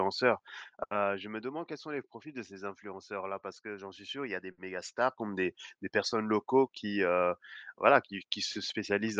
influenceurs. Heu, je me demande quels sont les profils de ces influenceurs-là, parce que j'en suis sûr, il y a des méga stars comme des des personnes locaux qui, heu, voilà, qui qui se spécialisent